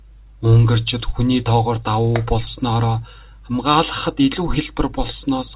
Унгарчууд хүний тоогоор давуу болсноороо хамгаалахад илүү хялбар болсноос